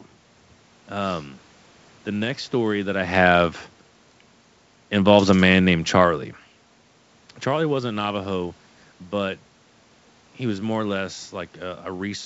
Um, the next story that I have involves a man named Charlie. Charlie wasn't Navajo, but he was more or less like a, a